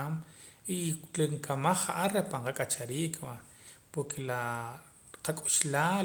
y lo ke nkamaj ja'ar re' pan qak'achariik va porque laa nqak'uxlaa